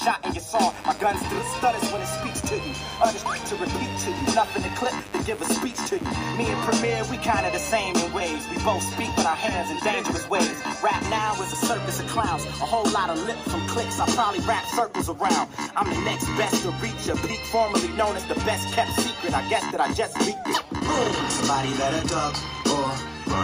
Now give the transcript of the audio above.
in your song. My gun still stutters when it speaks to you. Understand Nothing to clip to give a speech to you. Me and Premier, we kinda the same in ways. We both speak with our hands in dangerous ways. Rap now is a circus of clowns. A whole lot of lip from clicks. I probably wrap circles around. I'm the next best to reach a peak, formerly known as the best kept secret. I guess that I just leaked it. Somebody better duck or